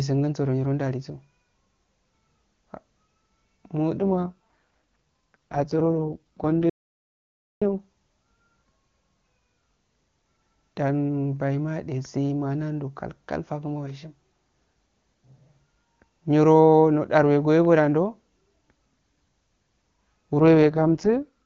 daliso muduma asurdo kondun sunmyo dan bayyamade sei ma nando kalkal nyiro oodaye gorgonando wre wegamsu